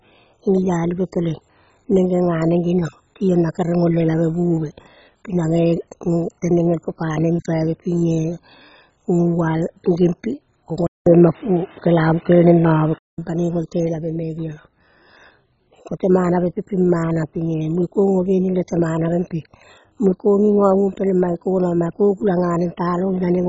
ngeialibe peleng neng ngenianeng ngeniong tiong nakere ngol elavebuove pinae neng tenengel po pa neng ngi poive pinge ngoal ping ngempi ko ngol lemapuo, kelabul kelneng peleng nobe keneng banoi ngol lelave me ngeniongea. Kolemanavempeme ping mana ping monge ko ngo behainim le te manavempe munge ko ngingingonguong peleng mangeko nama mangeko gulang nganeng tealong nginanengoneng